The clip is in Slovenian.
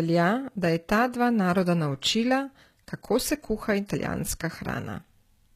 Velja, da je ta dva naroda naučila, kako se kuha italijanska hrana.